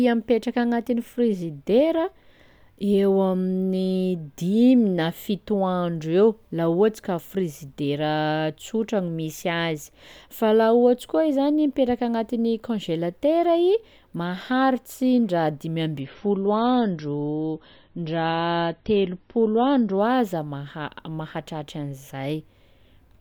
mipetraka agnatin'ny frizidera eo amin'ny dimy na fito andro eo laha ohatsy ka frizidera tsotra gno misy azy, fa laha ohatsy koa izany mipetraka agnatin'ny congelatera i maharitsy ndra dimby amby folo andro, ndra telopolo andro aza maha- mahatratra an'izay.